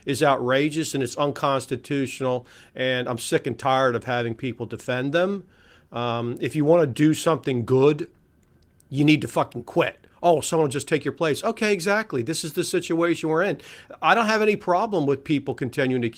is outrageous and it's unconstitutional. And I'm sick and tired of having people defend them. Um, if you want to do something good, you need to fucking quit. Oh, someone will just take your place. Okay, exactly. This is the situation we're in. I don't have any problem with people continuing to